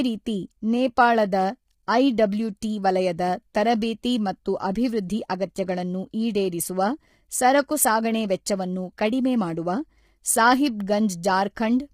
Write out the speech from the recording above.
ರೀತಿ, ನೇಪಾಳದ ಐಡಬ್ಲ್ಯುಟಿ ವಲಯದ ತರಭೇತಿ ಮತ್ತು ಅಭೀವೃದ್ಧಿ ಅಗತ್ಯಗಳನ್ನು ಈಡೇರಿಸುವ, ಸರಕು ಸಾಗಣೆ ವೆಚ್ಚವನ್ನು ಕಡಿಮೆ ಮಾಡುವ, ಸಾಹಿಬ್ ಗಂಜ್ ಜಾರ್ಖಂಡ್